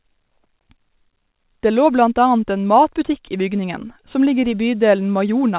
Det lå blant annet en matbutikk i bygningen, som ligger i bydelen Majorna